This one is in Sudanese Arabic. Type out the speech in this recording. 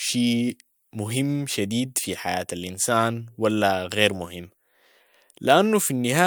شي مهم شديد في حياة الإنسان ولا غير مهم، لأنو في